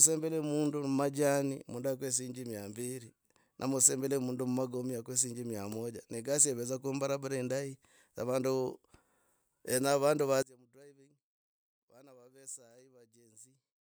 osembele mundu mumajani. mundu akwe dzishingi mia mbiri ama osembele mundu mumagomagwe dzishingi mia moja na gasi gumbarabara indayi na vandu. venya vandu vadzia mudriving. vana vave sahi va ano